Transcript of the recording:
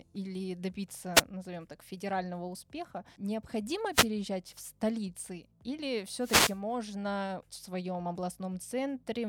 или добиться, назовем так, федерального успеха, необходимо переезжать в столицы или все-таки можно в своем областном центре, в